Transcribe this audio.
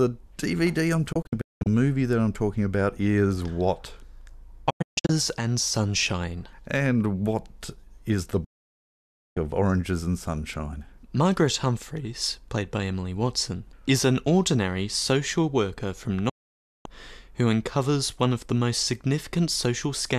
the DVD I'm talking about, the movie that I'm talking about, is what? Oranges and Sunshine. And what is the of Oranges and Sunshine? Margaret Humphreys, played by Emily Watson, is an ordinary social worker from who uncovers one of the most significant social